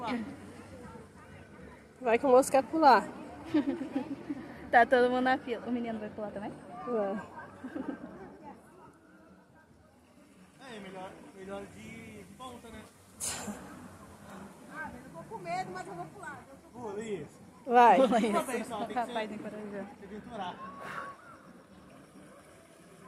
Vai que o moço quer pular. tá todo mundo na fila. O menino vai pular também? Ué. é, melhor, melhor de ponta, né? ah, mas eu tô com medo, mas eu vou pular. Pula isso. Vai. Pula isso. Pula isso. Capaz de encorajar. Se aventurar.